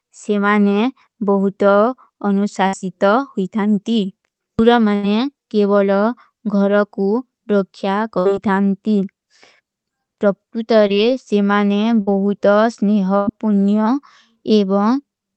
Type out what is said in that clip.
ସେ ମାନେ ବହୁତା ଅନୁଶାସିତା ହୋଈ ଥାଂତୀ। କୁକୁରା ମାନେ କେବଲା ଘରା କୁ ରକ୍ଷ୍ଯା କରୀ ଥାଂତୀ। ତରକୁତରେ ସେ ମାନେ ବହୁତା ସ୍ନେହା ପୁଣ୍ଯା ଏବଂ